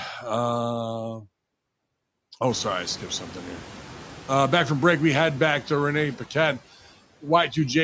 Uh, Oh, sorry, I skipped something here. Uh, back from break, we head back to Renee Paquette, Y2J,